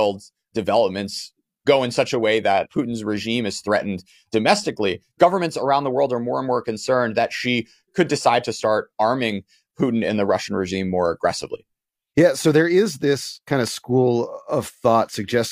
developments go in such a way that Putin's regime is threatened domestically. Governments around the world are more and more concerned that Xi could decide to start arming Putin and the Russian regime more aggressively. Yeah, so there is this kind of school of thought suggesting